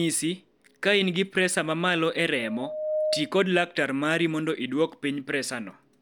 ranyisi, ka in gi presa mamalo e remo, ti kod laktar mari mondo iduok piny presa no.